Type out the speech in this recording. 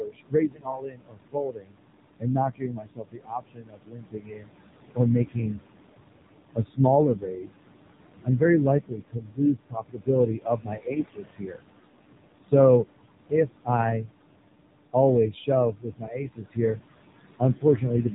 or raising all in or folding, and not giving myself the option of limping in or making a smaller raise, I'm very likely to lose profitability of my aces here. So if I always shove with my aces here, unfortunately, the